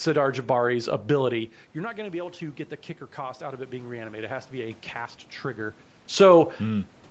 Sidar Jabari's ability, you're not going to be able to get the kicker cost out of it being reanimated. It has to be a cast trigger. So mm.